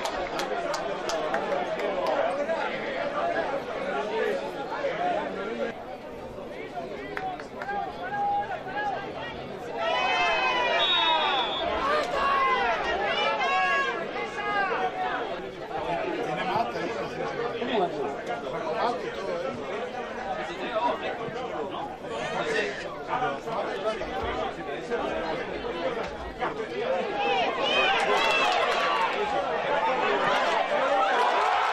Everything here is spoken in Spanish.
Thank you.